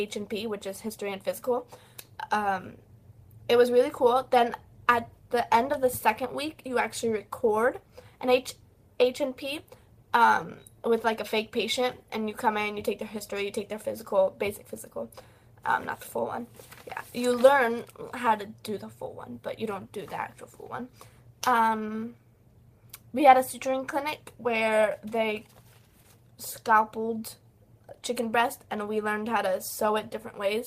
H and P, which is history and physical. Um, it was really cool. Then at the end of the second week, you actually record an H H and P. Um, with like a fake patient and you come in, you take their history, you take their physical, basic physical, um, not the full one. Yeah, you learn how to do the full one, but you don't do the actual full one. Um, we had a suturing clinic where they scalpeled chicken breast and we learned how to sew it different ways.